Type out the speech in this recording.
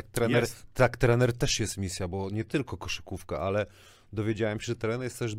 trener, jest. tak trener też jest misja, bo nie tylko koszykówka, ale dowiedziałem się, że trener jest też